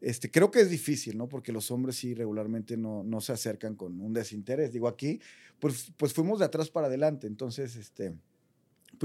Este, creo que es difícil, ¿no? Porque los hombres sí regularmente no, no se acercan con un desinterés. Digo, aquí, pues, pues fuimos de atrás para adelante. Entonces, este, pues